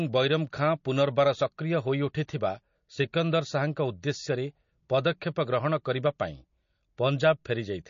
ବୈରମ୍ ଖାଁ ପୁନର୍ବାର ସକ୍ରିୟ ହୋଇଉଠିଥିବା ସିକନ୍ଦର୍ ଶାହାଙ୍କ ଉଦ୍ଦେଶ୍ୟରେ ପଦକ୍ଷେପ ଗ୍ରହଣ କରିବା ପାଇଁ ପଞ୍ଜାବ ଫେରିଯାଇଥିଲେ